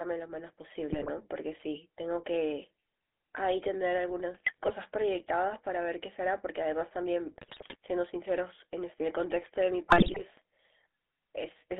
lo menos posible, ¿no? Porque sí, tengo que ahí tener algunas cosas proyectadas para ver qué será, porque además también, siendo sinceros, en este- el contexto de mi país es, es